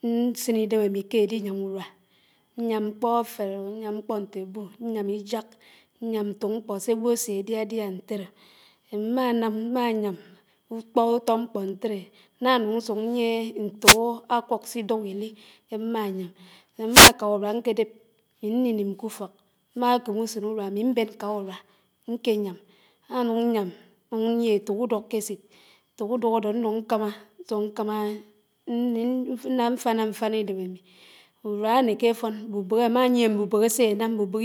ñsin idémi ké édiyám ùrúá, ñyám ñtók mkpó sé ágwó àsé diàdiá ñtéré, mmà nám, mmá yàm ùtó mkpó ñtérè ná ñúñ ñsùk ñyiè ñfók àkùk sidùk ili ké mmà yám, sà mmá kà úrúà àmi mbèn ñkà ùrúá ñké yám, mmánúñ ñyàm, ñnùñ ñyiè éfók ùdúk k'ésid, éfók ùdúk ádó ñnuñ ñkóuná ñsùk ñkámá mfànà mfànà idèm ámi, úrúá ánékéfón, mbùbéhé, àmàyiè mbùbèhè sénám, mbúbéhé